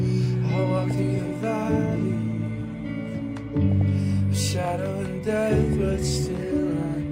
though I walk through the valley of shadow and death, but still I